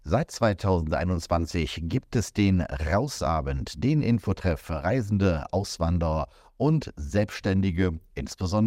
Seit 2021 gibt es den Rausabend, den Infotreff für Reisende, Auswanderer und Selbstständige, insbesondere